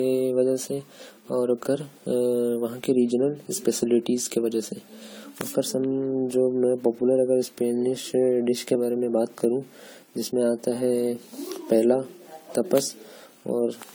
बर अउ। अपन कुछ कुछ खासियत बर। स्पेन म लोग मन के पैला तपस अउ।